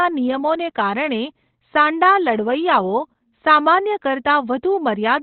નિયમોને કારણે, સાન્ડા લડવૈયાઓ સામાન્ય કરતાં વધુ